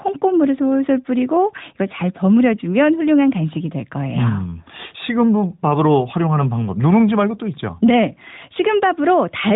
콩고물을 솔솔 뿌리고 이거 잘 버무려주면 훌륭한 간식이 될 거예요. 음. 식은 밥으로 활용하는 방법 누룽지 말고 또 있죠? 네, 식은 밥으로 달걀